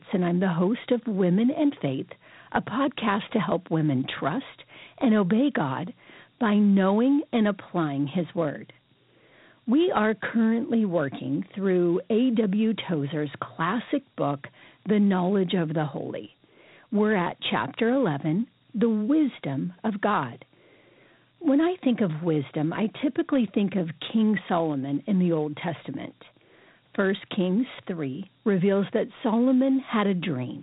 and I'm the host of Women and Faith, a podcast to help women trust and obey God by knowing and applying His Word. We are currently working through A.W. Tozer's classic book, The Knowledge of the Holy. We're at chapter 11, The Wisdom of God. When I think of wisdom, I typically think of King Solomon in the Old Testament. 1 Kings 3 reveals that Solomon had a dream,